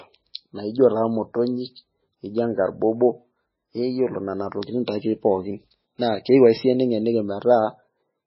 naijo taa mtonyik, naijo nkarbobo. iyiolo nena tokitin taake pookin, naa keiu ake siiyie ning'eniki metaa